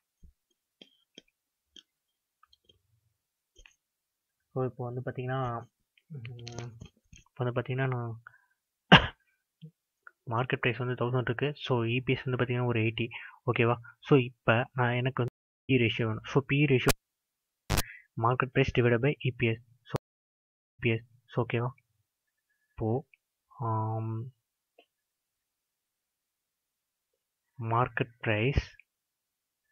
so இப்போ வந்து பார்த்திங்கன்னா இப்போ வந்து பார்த்திங்கன்னா நான் மார்க்கெட் ப்ரைஸ் வந்து தௌசண்ட் இருக்குது ஸோ இபிஎஸ் வந்து பார்த்திங்கன்னா ஒரு எயிட்டி ஓகேவா ஸோ இப்போ நான் எனக்கு வந்து ரேஷியோ e வேணும் so PE ரேஷியோவோட market price divide by EPS so ஓகேவா இப்போது மார்க்கெட் ப்ரைஸ்